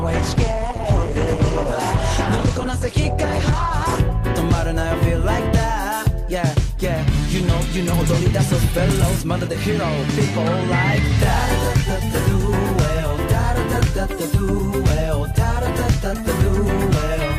乗りこなせ引っかいハート You know that of fellows, mother, the hero People like da da da da da Da da da da da